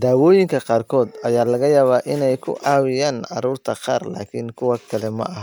Daawooyinka qaarkood ayaa laga yaabaa inay ku caawiyaan carruurta qaar laakiin kuwa kale maaha.